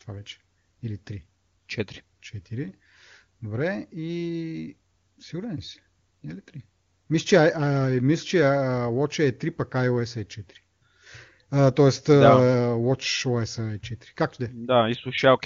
това вече? Или 3? 4. 4. Добре, и сигурен си? Или 3? Мисля, че, а, мисля, че а, Watch е 3, пък iOS е 4. Тоест, да. Watch OS 4. Както де. Да, и слушалките